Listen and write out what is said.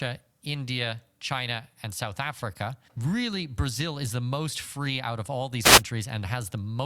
India, China, and South Africa. Really, Brazil is the most free out of all these countries and has the most